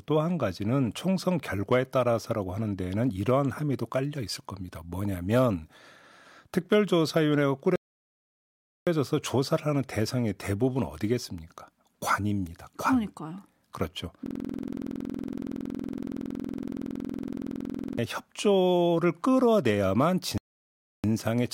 또 한 가지는 총선 결과에 따라서라고 하는 데에는 이러한 함의도 깔려 있을 겁니다. 뭐냐면 특별조사위원회가 꾸려져서 조사를 하는 대상의 대부분 어디겠습니까? 관입니다. 관. 그러니까요. 그렇죠. 네. 협조를 끌어내야만 진상에